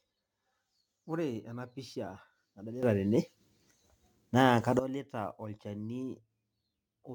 Ore enapisha nadolita tene, naa kadolita olchani